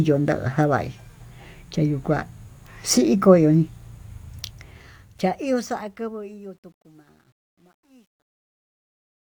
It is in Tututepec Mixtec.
nanda janvaí chayuu kuá xii koyó ahi cha'a ihó xakavo'í iyo'o tukuu ma'á ma'a hijó hi